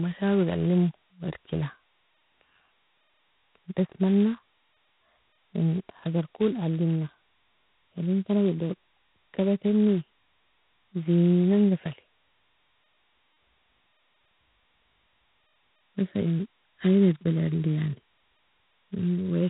mashawig alimo irkila, bas mana in agarkol alina, inenkaramido kabatani zinanga falie, bes ain irbirile yani, in wika